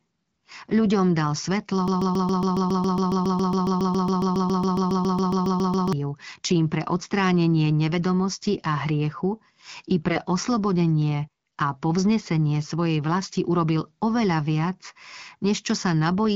Ľuďom dal svetlo, Bibliu, čím pre odstránenie nevedomosti a hriechu i pre oslobodenie a povznesenie svojej vlasti urobil oveľa viac, než čo sa na